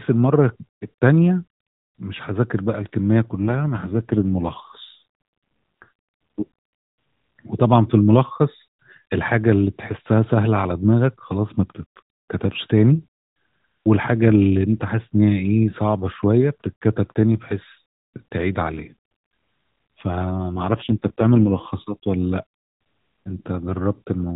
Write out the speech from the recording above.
المرة التانية مش هذاكر بقى الكمية كلها أنا هذاكر الملخص وطبعا في الملخص الحاجة اللي تحسها سهلة على دماغك خلاص ما بتتكتبش تاني والحاجة اللي انت حاسس ان هي ايه صعبة شوية بتتكتب تاني بحيث تعيد عليها فمعرفش انت بتعمل ملخصات ولا لا انت جربت الموضوع